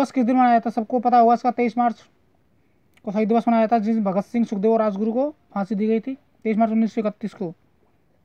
दिवस किस दिन मनाया जाता है सबको पता होगा इसका तेईस मार्च को शहीद दिवस मनाया जाता है जिस भगत सिंह सुखदेव और राजगुरु को फांसी दी गई थी तेईस मार्च उन्नीस सौ इकतीस को